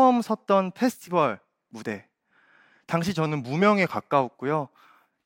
처음 섰던 페스티벌 무대 당시 저는 무명에 가까웠고요